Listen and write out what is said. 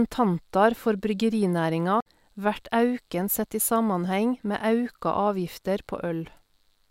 representantar for bryggerinæringa vert auken sett i samanheng med auka avgifter på øl.